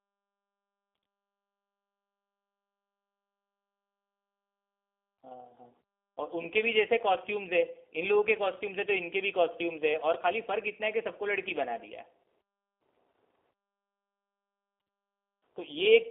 हाँ हाँ और उनके भी जैसे कॉस्ट्यूम्स है इन लोगों के कॉस्ट्यूम्स है तो इनके भी कॉस्ट्यूम्स है और खाली फर्क इतना है कि सबको लड़की बना दिया है। तो ये एक